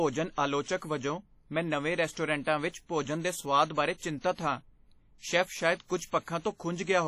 ਭੋਜਨ ਆਲੋਚਕ ਵਜੋਂ, ਮੈਂ ਨਵੇਂ ਰੈਸਟੋਰੈਂਟਾਂ ਵਿੱਚ ਭੋਜਨ ਦੇ ਸੁਆਦ ਬਾਰੇ ਚਿੰਤਤ ਹਾਂ। ਸ਼ੈੱਫ ਸ਼ਾਇਦ ਕੁੱਝ ਪੱਖਾਂ ਤੋਂ ਖੁੰਝ ਗਿਆ